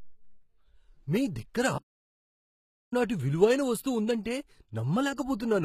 మీ దగ్గర నాటి విలువైన వస్తువు ఉందంటే నమ్మలేకపోతున్నాను.